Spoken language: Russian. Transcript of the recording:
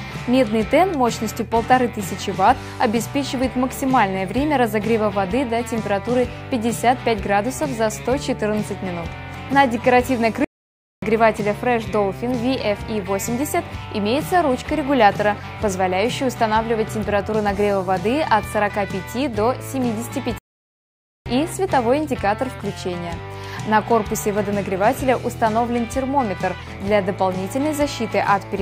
Медный тэн мощностью 1500 Вт обеспечивает максимальное время разогрева воды до температуры 55 градусов за 114 минут. На декоративной крышке водонагревателя Fresh Dolphin VFE80 имеется ручка регулятора, позволяющая устанавливать температуру нагрева воды от 45 до 75 и световой индикатор включения. На корпусе водонагревателя установлен термометр. Для дополнительной защиты от